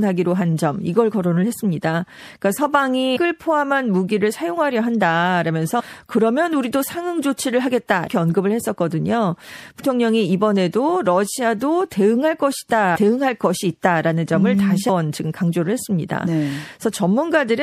지원하기로 한 점 이걸 거론을 했습니다. 그러니까 서방이 핵을 포함한 무기를 사용하려 한다라면서 그러면 우리도 상응 조치를 하겠다 이렇게 언급을 했었거든요. 대통령이 이번에도 러시아도 대응할 것이다, 대응할 것이 있다라는 점을 음. 다시 한번 지금 강조를 했습니다. 네. 그래서 전문가들은